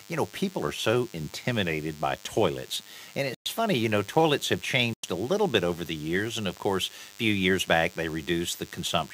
you know, people are so intimidated by toilets. And it's funny, you know, toilets have changed a little bit over the years. And of course, a few years back, they reduced the consumption